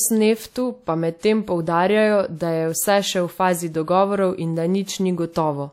Rosneftu pa medtem poudarjajo, da je vse še v fazi dogovorov in da nič ni gotovo.